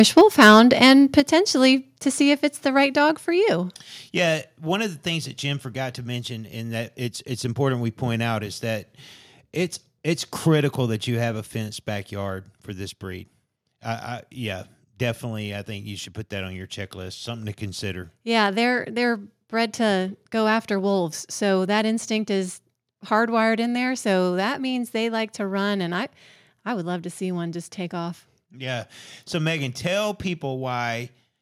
Wolfhound and potentially to see if it's the right dog for you. Yeah, one of the things that Jim forgot to mention and that it's it's important we point out is that it's it's critical that you have a fenced backyard for this breed. I, I yeah, definitely I think you should put that on your checklist, something to consider. Yeah, they're they're bred to go after wolves, so that instinct is hardwired in there. So that means they like to run. And I, I would love to see one just take off. Yeah. So, Megan, tell people why